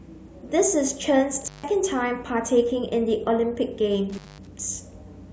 this is Chen's second time partaking in the Olympic games